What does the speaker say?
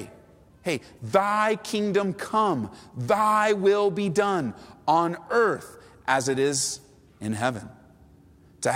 Hey, thy kingdom come, thy will be done on earth as it is in heaven. To